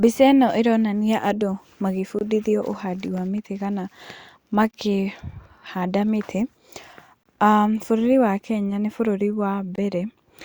Mbica ĩno ĩronania andũ magĩbundithio ũhandi wa mĩtĩ kana makĩhanda mĩtĩ. Aah Bũrũri wa Kenya nĩ bũrũri wa mbere